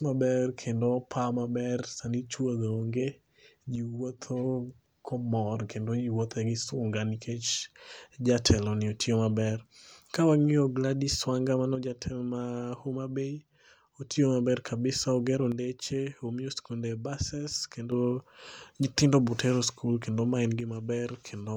maber kendo opaa maber ,sani chuodho onge, jii wuotho komor kendo jii wuothe gi sunga nikech jatelo ni otiyo maber. Ka wangiyo Gladys Wanga mano jatelo ma Homabay, otiyo maber kabisa ogero ndeche, omiyo skunde bases kendo nyithindo be otero skul kendo ma en gima ber kendo